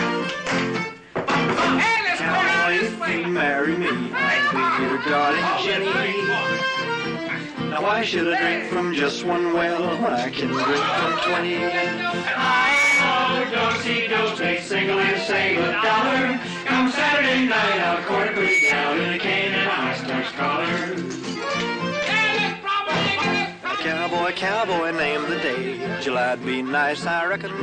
Hey, let's go down this marry me darling Jenny. Now why should I drink from just one well when I can drink from twenty? I know, do-si, do single and save a dollar. Come Saturday night, I'll court a pretty gal in a cane and I starts collar. A cowboy, cowboy name the day. July'd be nice, I reckon